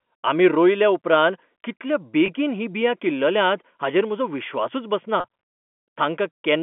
आमी रोयल्या उपरांत कितल्या बेगीन हीं बियां किल्लल्यांत हाचेर म्हजो विस्वासूच बसना. तांका केन्ना